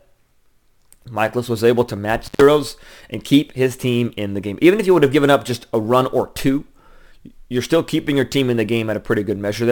Mikolas was able to match zeros and keep his team in the game. Even if you would have given up just a run or two, you're still keeping your team in the game at a pretty good measure